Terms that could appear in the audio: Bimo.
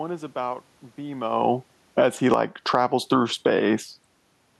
is about Bimo as he like travels through space.